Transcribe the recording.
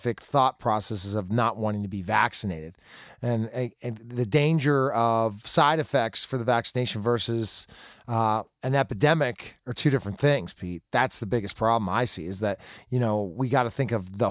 thought processes of not wanting to be vaccinated. And, and the danger of side effects for the vaccination versus uh, an epidemic are two different things, Pete. That's the biggest problem I see is that, you know, we got to think of the